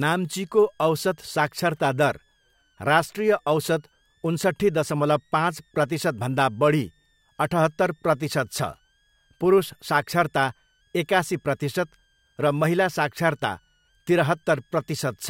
नाम्चीको औसत साक्षरता दर राष्ट्रिय औसत उन्सट्ठी दशमलव पाँच प्रतिशतभन्दा बढी अठहत्तर प्रतिशत छ, पुरुष साक्षरता एकासी प्रतिशत र महिला साक्षरता तिरहत्तर प्रतिशत